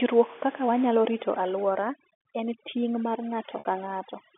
Puonjruok kaka wanyalo rito alworawa en ting' mar ng'ato ka ng'ato.